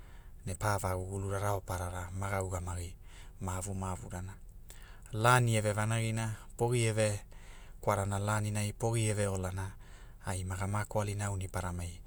ne pa va gugulara raoparara maga ugamagi mavu mavurana. Lani eve vanagina, pogi eve kwarana laninai pogi e ve olana, ai maga mako alina auniparamai